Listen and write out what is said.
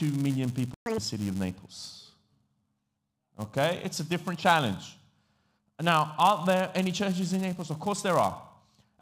million people in the city of Naples. Okay? It's a different challenge. Now, aren't there any churches in Naples? Of course there are.